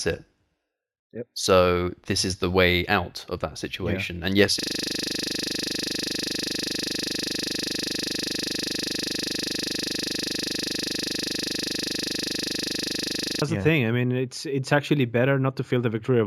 it. Yep. So this is the way out of that situation, yeah. and yes, that's yeah. the thing. I mean, it's it's actually better not to feel the victory of